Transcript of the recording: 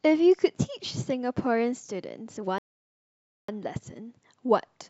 if you could teach Singaporean student one lesson what